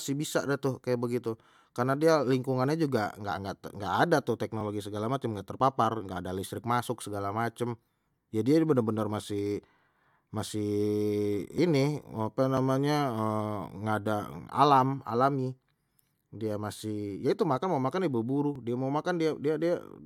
masih bisa dah tu kayak begitu, karena dia lingkungannya juga nggak ngak ngak ada tuh teknologi segala macam, nggak terpapar nggak ada listrik masuk segala macam ya dia benar-benar masih masih ini apa namanya nggak ada alam alami, dia masih ya itu makan mau makan ya berburu, dia mau makan dia dia dia